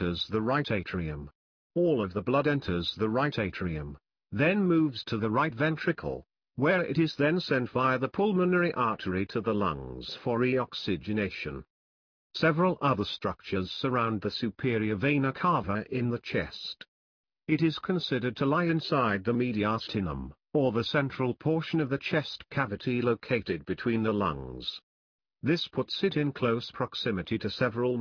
enters the right atrium all of the blood enters the right atrium, then moves to the right ventricle, where it is then sent via the pulmonary artery to the lungs for reoxygenation. Several other structures surround the superior vena cava in the chest. It is considered to lie inside the mediastinum, or the central portion of the chest cavity located between the lungs. This puts it in close proximity to several